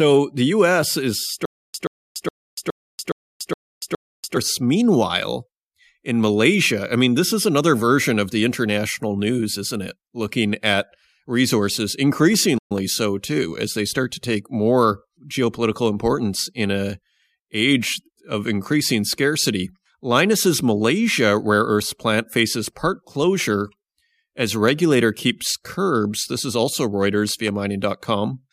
So the US is starting earths. Meanwhile, in Malaysia, I mean, this is another version of the international news, isn't it? Looking at resources, increasingly so too, as they start to take more geopolitical importance in a age of increasing scarcity. Lynas's Malaysia rare earths plant faces part closure as regulator keeps curbs. This is also Reuters via mining.com.